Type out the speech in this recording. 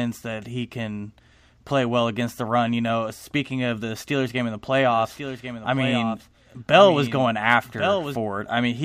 that he can play well against the run. You know, speaking of the Steelers game in the playoffs, I mean Bell was going after Ford. I mean